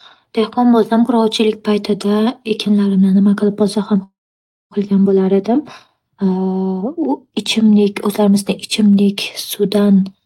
dehqon bo'lsam - qurg'oqchilik paytida ekinlarimni nima qilib bo'lsa ham qilgan bo'lar edim. Ichimlik - o'zlarimizni - ichimlik suvidan